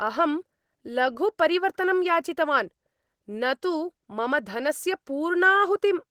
अहं लघु परिवर्तनं याचितवान्, न तु मम धनस्य पूर्णाहुतिं!